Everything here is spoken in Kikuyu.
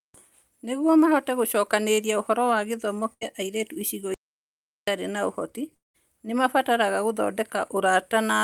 Nĩguo mahote gũcokanĩrĩria ũhoro wa gĩthomo kĩa airĩtu icigo-inĩ itarĩ na ũhoti, nĩ mabataraga gũthondeka ũrata na